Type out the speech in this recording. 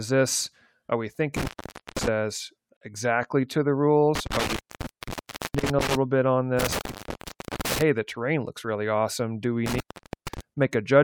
Is this are we thinking as exactly to the rules? little bit on this hey, the terrain looks really awesome. Do we make a